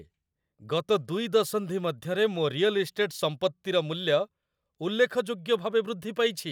ଗତ ୨ ଦଶନ୍ଧି ମଧ୍ୟରେ ମୋ ରିଅଲ୍ ଇଷ୍ଟେଟ୍ ସମ୍ପତ୍ତିର ମୂଲ୍ୟ ଉଲ୍ଲେଖଯୋଗ୍ୟ ଭାବେ ବୃଦ୍ଧି ପାଇଛି।